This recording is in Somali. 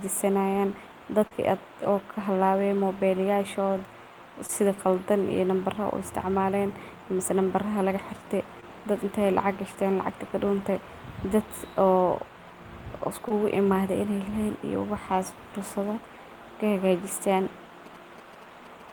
usohagajisnaya dadka kahalawen mobelyashoda mise sii qaladan uisticmalaya numbarada oo lagaxirte dad intey lacag gashten lagaxirte oo iskuguimaden in ey leen waxa cusub hagajistan.